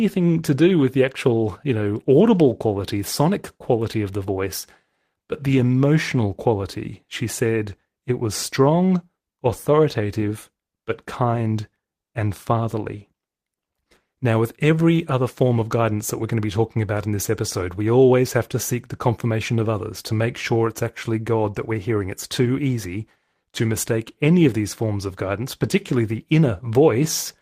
anything to do with the actual, you know, audible quality, sonic quality of the voice, but the emotional quality. She said it was strong, authoritative, but kind and fatherly. Now, with every other form of guidance that we're going to be talking about in this episode, we always have to seek the confirmation of others to make sure it's actually God that we're hearing. It's too easy to mistake any of these forms of guidance, particularly the inner voice,